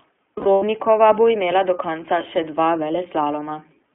Robnikova bo imela do konca še dva veleslaloma.